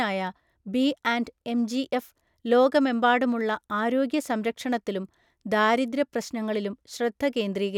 B and MGF ലോകമെമ്പാടുമുള്ള ആരോഗ്യ സംരക്ഷണത്തിലും ദാരിദ്ര്യ പ്രശ്‌നങ്ങളിലും ശ്രദ്ധ കേന്ദ്രീകരിക്കുന്നു.